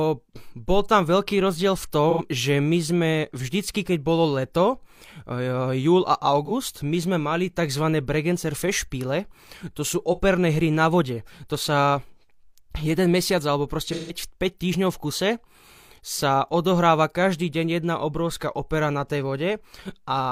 bol tam veľký rozdiel v tom, že my sme vždycky, keď bolo leto, eh, júl a august, my sme mali tzv. Bregenzer Fešpíle. to sú operné hry na vode. To sa jeden mesiac alebo proste 5, 5 týždňov v kuse sa odohráva každý deň jedna obrovská opera na tej vode a